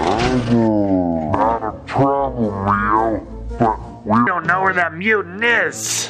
hammer! Not a problem, Leo, but we don't know where that mutant is.